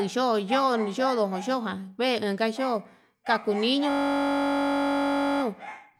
yo'o yodo nuu yo'o nave inka yo'o kaku niño